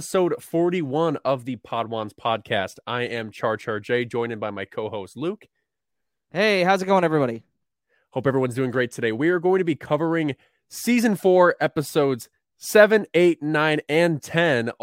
episode 41 of the Podwans podcast. I am Char Char J, joined by my co host Luke. Hey, how's it going, everybody? Hope everyone's doing great today. We are going to be covering season four, episodes seven, eight, nine, and 10,